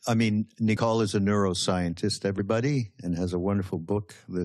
I mean, Nicole is a neuroscientist, everybody, and has a wonderful book that